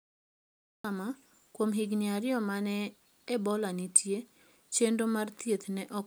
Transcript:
kama: "Kuom higini ariyo ma ne Ebola nitie, chenro mag thieth ne ok